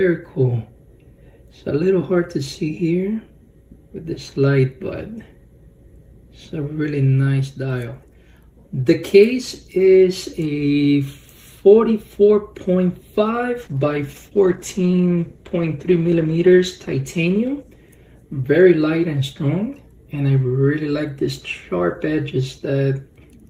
Very cool. It's a little hard to see here with this light, but it's a really nice dial. The case is a 44.5 by 14.3 millimeters titanium. Very light and strong. And I really like these sharp edges that